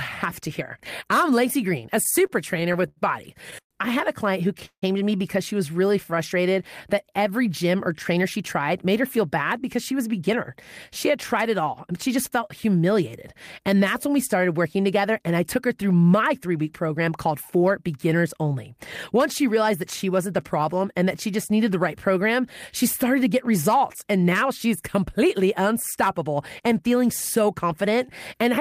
have to hear. I'm Lacey Green, a super trainer with BODi. I had a client who came to me because she was really frustrated that every gym or trainer she tried made her feel bad because she was a beginner. She had tried it all, but she just felt humiliated. And that's when we started working together, and I took her through my three week program called For Beginners Only. Once she realized that she wasn't the problem and that she just needed the right program, she started to get results, and now she's completely unstoppable and feeling so confident. And I